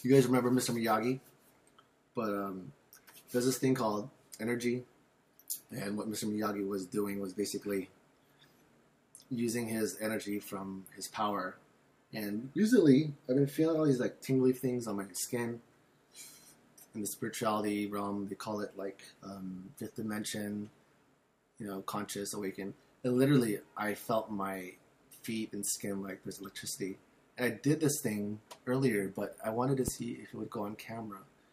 you guys remember Mr. Miyagi? But um, there's this thing called energy, and what Mr. Miyagi was doing was basically using his energy from his power and usually, I've been feeling all these like tingly things on my skin. In the spirituality realm, they call it like um, fifth dimension, you know, conscious, awakened. And literally, I felt my feet and skin like there's electricity. And I did this thing earlier, but I wanted to see if it would go on camera.